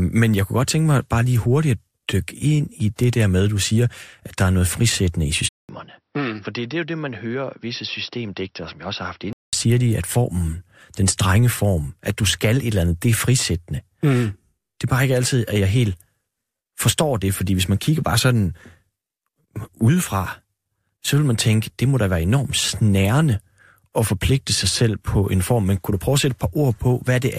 men jeg kunne godt tænke mig bare lige hurtigt, dykke ind i det der med, du siger, at der er noget frisættende i systemerne. Mm. For det, det er jo det, man hører visse systemdægter, som jeg også har haft inden, så siger de, at formen, den strenge form, at du skal et eller andet, det er frisættende. Mm. Det er bare ikke altid, at jeg helt forstår det, fordi hvis man kigger bare sådan udefra, så vil man tænke, det må da være enormt snærende at forpligte sig selv på en form. Men kunne du prøve at sætte et par ord på, hvad det